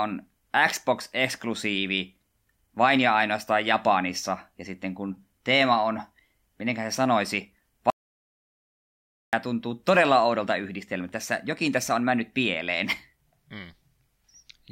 on Xbox-eksklusiivi vain ja ainoastaan Japanissa, ja sitten kun teema on, miten se sanoisi, tämä tuntuu todella oudolta yhdistelmältä. Tässä, jokin tässä on mennyt pieleen. Mm.